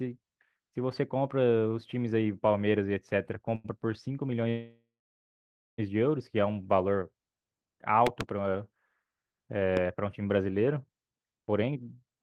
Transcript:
se, se você compra os times aí, Palmeiras e etc., compra por 5 milhões de euros, que é um valor alto para para um time brasileiro. Porém,